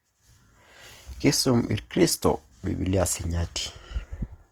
Kiisum irkristo Biblia Sinyati